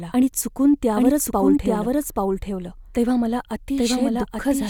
आणि चुकून त्यावरच पाऊल ठेवलं तेव्हा मला अतिशय